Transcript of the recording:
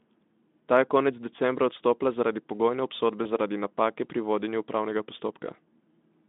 Ta je konec decembra odstopila zaradi pogojne obsodbe zaradi napake pri vodenju upravnega postopka.